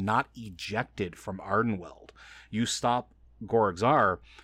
not ejected from Ardenweald. You stop Gorak Zar,